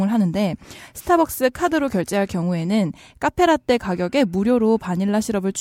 하는데 스타벅스 카드로 결제할 경우에는 카페 라떼 가격에 무료로 바닐라 시럽을